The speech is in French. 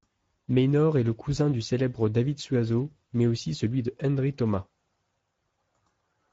Maynor est le cousin du célèbre David Suazo mais aussi celui de Hendry Thomas.